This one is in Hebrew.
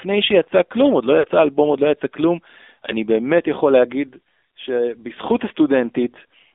לפני שיצא כלום, עוד לא יצא אלבום, עוד לא יצא כלום, אני באמת יכול להגיד שבזכות הסטודנטית,